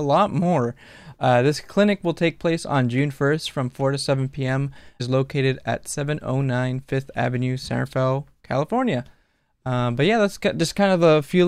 lot more. Uh, this clinic will take place on June 1st from 4 to 7 p.m. is located at 709 Fifth Avenue, San Rafael, California. Um, but yeah, that's just kind of a few